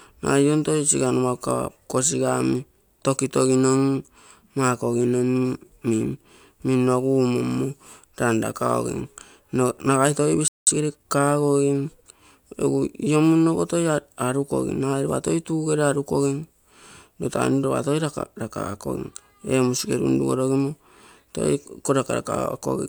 nagai iong toi siga nomakuga kosiga mm tokitogino mako gino mim. minno egu uumonmo lanlakagogim. nagai toi pisigere tagogim egu iomunno ogo toi olukogim nagai. lopa toi tuugere olugogim nno taino lopa toi lakagakogim ee musige run-rugo rogimo toi iko lakalaka gakogim.